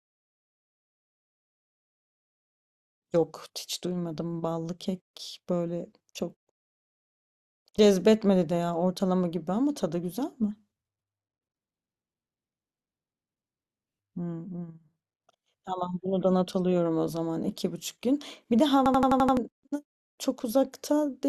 Yok hiç duymadım. Ballı kek böyle çok cezbetmedi de ya ortalama gibi ama tadı güzel mi? Hı hı. Tamam bunu da not alıyorum o zaman iki buçuk gün. Bir de havaalanı çok uzakta